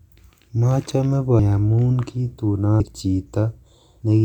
Machome amun kitun chito